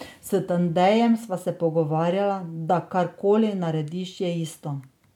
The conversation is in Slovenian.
S Tandejem sva se pogovarjala, da kar koli narediš, je isto.